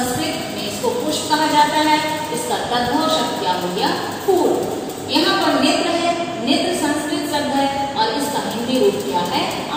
संस्कृत में इसको पुष्प कहा जाता है इसका तद्भव शब्द क्या हो गया फूल यहाँ पर नेत्र है नेत्र संस्कृत शब्द है और इसका हिंदी रूप क्या है